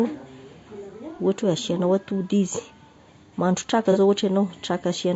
ao, ohatry hoe asiagnao atody izy, mahandro traka zao ohatry egnao, traka asiagnao